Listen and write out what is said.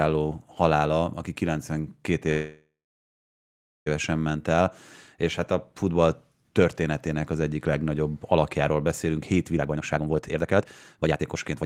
Zagallo halála, aki 92 évesen ment el, és hát a futball történetének az egyik legnagyobb alakjáról beszélünk, hét világbajnokságon volt érdekelt, vagy játékosként, vagy